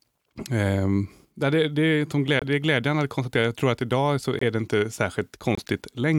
eh, det, det, det, är glädjande att konstatera, jag tror att idag så är det inte särskilt konstigt längre.